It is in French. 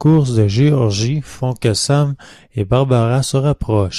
course de Georgie font que Sam et Barbara se rapprochent.